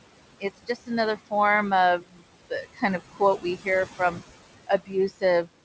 It's just another form of the kind of quote we hear from abusive